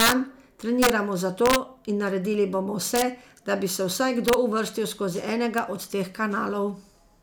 stran, treniramo za to in naredili bomo vse, da bi se vsaj kdo uvrstil skozi enega od teh kanalov.